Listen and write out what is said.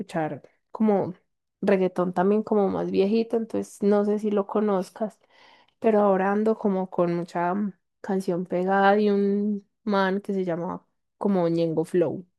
escuchar como reggaetón también como más viejito, entonces no sé si lo conozcas, pero ahora ando como con mucha mm, canción pegada de un man que se llama como Ñengo Flow.